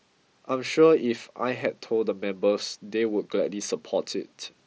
I'm sure if I had told the members they would gladly support it